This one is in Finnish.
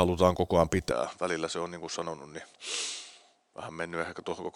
halutaan koko ajan pitää. Välillä se on niin kuin sanonut, niin vähän mennyt ehkä tuohon